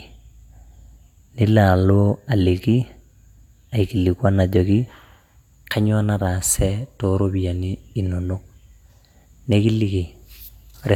nilo alo aliki aikilikuan ajoki kanyioo nataase too iiropiyiani inono, nekiliki ore